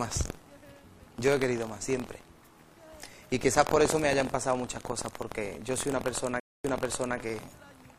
más, yo he querido más, siempre. Y quizás por eso me hayan pasado muchas cosas, porque yo soy una persona que,